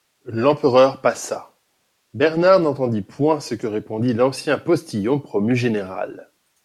L'empereur passa … Bernard n'entendit point ce que répondit l'ancien postillon promu général.